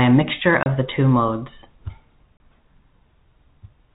a mixture of the two modes.